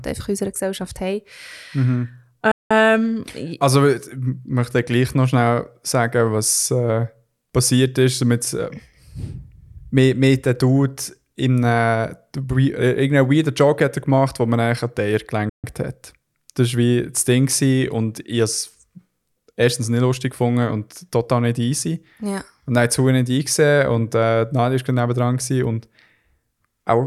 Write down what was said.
einfach in unserer Gesellschaft haben. Mhm. Ähm, also, ich möchte gleich noch schnell sagen, was äh, passiert ist, damit äh, mit, mit dem Dude in äh, irgendeinem weirden Jog hat er gemacht, wo man eigentlich an die Eier gelenkt hat. Das war wie das Ding und ich habe es erstens nicht lustig gefunden und total nicht easy. Ja. Und dann zu nicht eingesehen und äh, Nadia war neben dran und auch